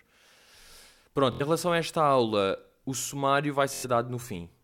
Pronto, em relação a esta aula, o sumário vai ser dado no fim